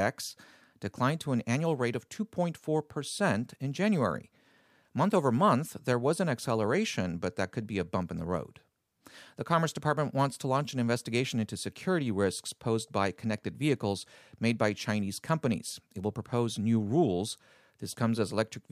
Index declined to an annual rate of 2.4% in January. Month over month, there was an acceleration, but that could be a bump in the road. The Commerce Department wants to launch an investigation into security risks posed by connected vehicles made by Chinese companies. It will propose new rules. This comes as electric